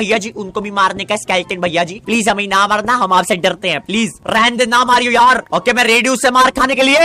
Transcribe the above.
भैया जी उनको भी मारने का स्केल्टन भैया जी प्लीज हमें ना मारना हम आपसे डरते हैं प्लीज रहन दे ना मारियो यार ओके मैं रेडियो से मार खाने के लिए